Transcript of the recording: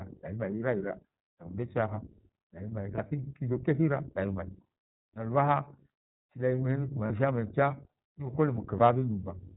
naima iiraira. Thafundu udechaha nairima lakini kindokyehira nthairimanya nalubhaha maisha mecha nkole muka Bhabhi nyumba